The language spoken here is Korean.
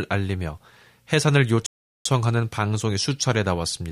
알리며 해산을 요청하는 방송이 수차례 나왔습니다.